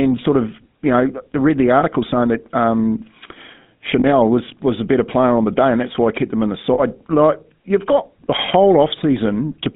and sort of, you know, read the article saying that um, Chanel was was a better player on the day, and that's why I kept them in the side. Like you've got the whole off season to